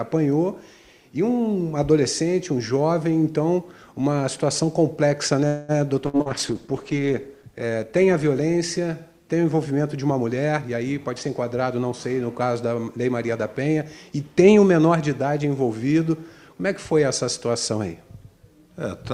apanhou e um adolescente, um jovem, então uma situação complexa, né, doutor Márcio? Porque é, tem a violência, tem o envolvimento de uma mulher, e aí pode ser enquadrado, não sei, no caso da Lei Maria da Penha, e tem o menor de idade envolvido. Como é que foi essa situação aí? É,